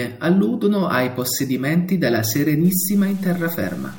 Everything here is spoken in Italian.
alludono ai possedimenti della Serenissima in terraferma.